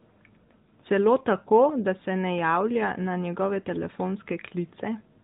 Celo tako, da se ne javlja na njegove telefonske klice?